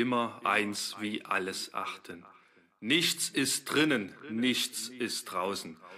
immer eins wie alles achten. Nichts ist drinnen, nichts ist draußen,